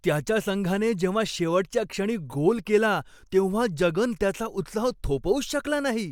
त्याच्या संघाने जेव्हा शेवटच्या क्षणी गोल केला तेव्हा जगन त्याचा उत्साह थोपवूच शकला नाही.